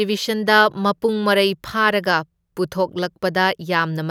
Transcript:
ꯑꯦꯛꯖꯤꯕꯤꯁꯟꯗ ꯃꯄꯨꯡ ꯃꯔꯩ ꯐꯥꯔꯒ ꯄꯨꯊꯣꯛꯂꯛꯄꯗ ꯌꯥꯝꯅ